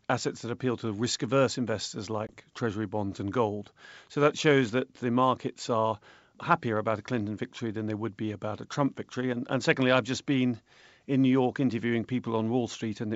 assets that appeal to risk averse investors like treasury bonds and gold. So that shows that the markets are happier about a Clinton victory than they would be about a Trump victory. And, and secondly, I've just been in New York interviewing people on Wall Street, and